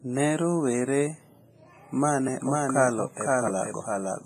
Ne rowere ma ne okalo e palago.